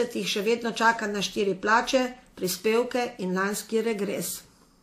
jih še vedno čaka na štiri plače, prispevke in lanski regres.